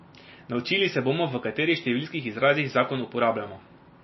Naučili se bomo, v katerih številskih izrazih zakon uporabljamo.